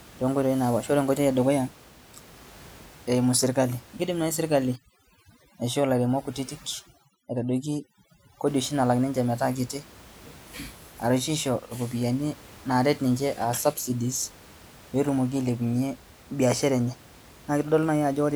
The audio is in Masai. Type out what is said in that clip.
tonkoitoi napaasha ore enkoitoi edukuya eimu sirkali kidim naai sirkali aishoo ilairemok kutitik aitadoiki kodi oshi nalak ninche metaa kiti arashu isho iropiyiani naaret ninche aa subsidies petumoki ailepunyie biashara enye naa kitodolu naaji ajo ore